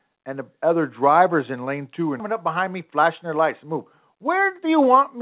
and the other drivers in lane two and coming up behind me, flashing their lights, move. Where do you want me